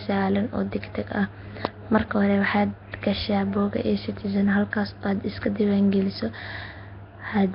sahlan oo degdeg ah. Marka hore waxaad gashaa bogga eCitizen halkaasoo aad iska diiwaangelinayso haddii